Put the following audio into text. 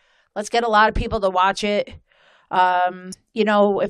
let's get a lot of people to watch it um, you know, if